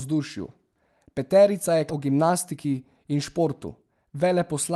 vzdušju, peterica je o gimnastiki in športu,